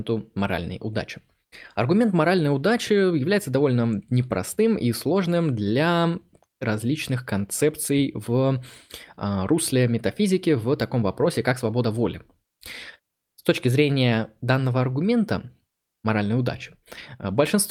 моральной удачи. Аргумент моральной удачи является довольно непростым и сложным для различных концепций в а, русле метафизики в таком вопросе, как свобода воли. С точки зрения данного аргумента, моральной удачи, Э, большинство